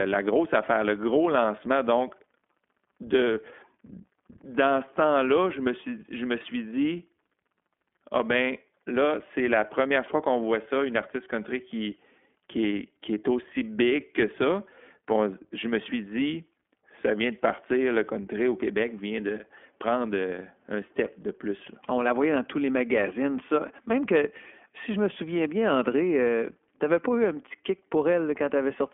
la grosse affaire, le gros lancement. Donc, de, dans ce temps-là, je suis, je me suis dit, ah ben là, c'est la première fois qu'on voit ça, une artiste country qui, qui, est, aussi big que ça. Bon, je me suis dit, ça vient de partir, le country au Québec vient de prendre euh, un step de plus. On la voyait dans tous les magazines, ça. Même que, si je me souviens bien, André, tu euh, t'avais pas eu un petit kick pour elle quand quand t'avais sorti